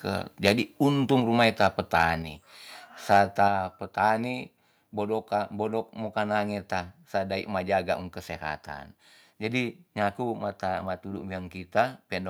jadi untung rumae ta petani sata petani bodo ka bodok muka nange ta sadai majaga ung kesehatan jadi nyaku mata matulu miang kita penon